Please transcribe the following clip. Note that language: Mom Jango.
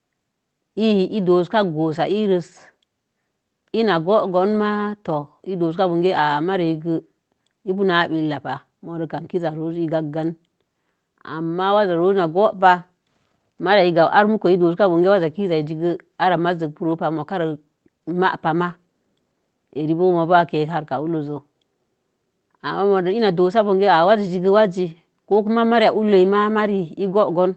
Fiyi i duoska goosa iirəs, ina go̱'gon maa to̱’ i dooska bonge a'a’ mariyi gə’ ipu naa ɓilla pa morə kam kiiza rooz i gakp gan. Amma waza rooz na go̱'pa, mariya i gau ar mukəi i dooska bonge waza kuza ezigə ara mazzək pu roo pa moo karo ma’ pa maa. Eri boo moo boo a keek harkaa ulləzzə. Ama moode in doosa bonse wazezi gə’ wazzi, koo kuma mariya ulləi maa mari yi i go'go̱n